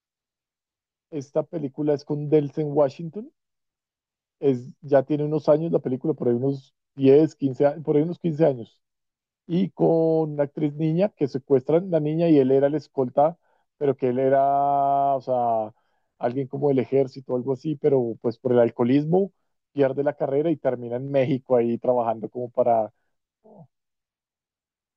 esta película es con Delsen Washington. Es, ya tiene unos años la película, por ahí unos diez quince por ahí unos 15 años. y con una actriz niña que secuestran la niña y él era el escolta, pero que él era, o sea, alguien como del ejército o algo así, pero pues por el alcoholismo pierde la carrera y termina en México ahí trabajando como para